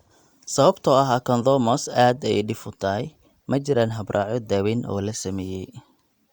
Sababtoo ah acanthomas aad ayey dhif u tahay, ma jiraan habraacyo daweyn oo la sameeyay.